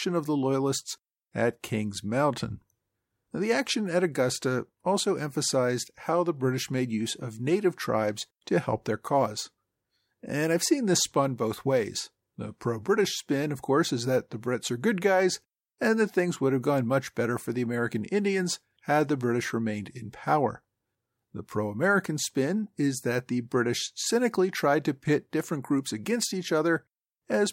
of the Loyalists at King's Mountain. The action at Augusta also emphasized how the British made use of native tribes to help their cause. And I've seen this spun both ways. The pro British spin, of course, is that the Brits are good guys and that things would have gone much better for the American Indians had the British remained in power. The pro American spin is that the British cynically tried to pit different groups against each other as